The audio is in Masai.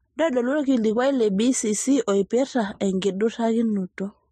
ntodolu orkilikuai le b.c.c oipirta enkidurakinoto